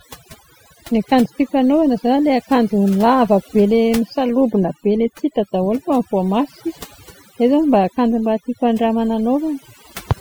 Ny akanjo tiako hanaovana izany ilay akanjo lava be ilay misalobona be, ilay tsy hita daholo fa ny voamaso sisa, izay izao no mba akanjo mba tiako mba handramana hanaovana